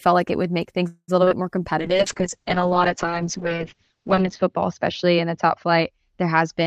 felt like it would make things a little bit more competitive because, in a lot of times with women's football, especially in the top flight, there has been